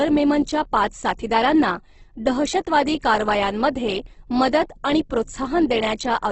मेमनच्या पाच साथीदारांना, दहशतवादी कारवायांमध्ये मदत आणि प्रोत्साहन देण्याच्या